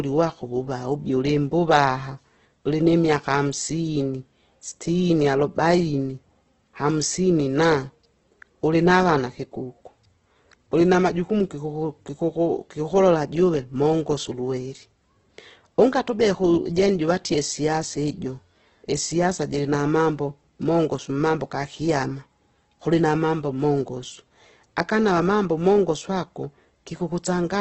wako vuva ubie ulimbuvaha, ulinimwaka hamsini stini arobaini, hamsini na. Ulinavana kikuku, ulinamajukumu kikuku- kikuku- kukulola juve mongosu ulweri. Ungati ube ku- jene juvatie siasa ijo, isiasa jilinamambo, mongosu mmambo gakyama, kulinamambo mongosu. Akanava mambo mongosu ako, kikukusanganya